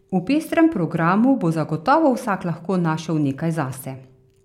V pestrem programu bo zagotovo vsak lahko našel nekaj zase.